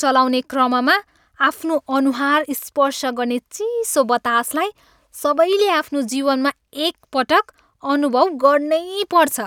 चलाउने क्रममा आफ्नो अनुहार स्पर्श गर्ने चिसो बतासलाई सबैले आफ्नो जीवनमा एकपटक अनुभव गर्नैपर्छ।